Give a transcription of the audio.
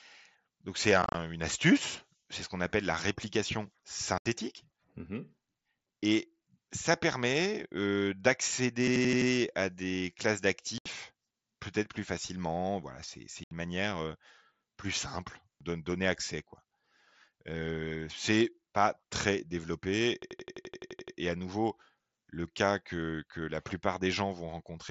Donc c'est une astuce, c'est ce qu'on appelle la réplication synthétique. Mm-hmm. Et ça permet euh, d'accéder à des classes d'actifs peut-être plus facilement. Voilà, c'est une manière euh, plus simple de donner accès. quoi. Euh, c'est pas très développé. Et à nouveau, le cas que, la plupart des gens vont rencontrer,